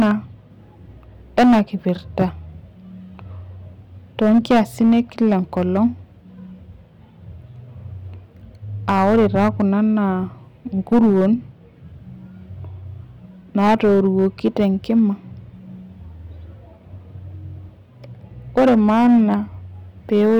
maana ena kipirta too nkiasin enkila enkolog aa ore taa Kun naa nkuruon natoruoki tee nkima ore maana pee ewori